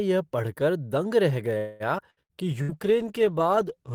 यह पढ़कर दंग रह गया कि यूक्रेन के बाद